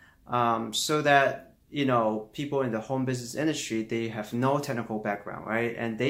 um, so that, you know, people in the home business industry, they have no technical background, right? And they